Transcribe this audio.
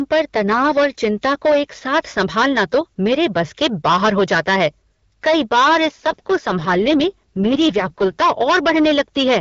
पर तनाव और चिंता को एक साथ संभालना तो मेरे बस के बाहर हो जाता है। कई बार इस सबको संभालने में मेरी व्याकुलता और बढ़ने लगती है।